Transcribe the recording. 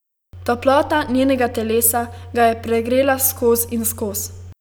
Toplota njenega telesa ga je pregrela skoz in skoz.